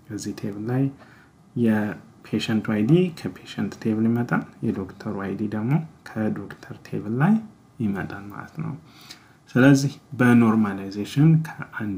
እዚህ ቴብል ላይ የፔሽንቱ አይዲ ከፔሸንት ቴብል ይመጣል። የዶክተሩ አይዲ ደግሞ ከዶክተር ቴብል ላይ ይመጣል ማለት ነው። ስለዚህ በኖርማላይዜሽን ከአንደኛው